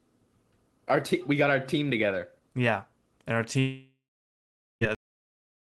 Our te- we got our team together. Yeah, and our team we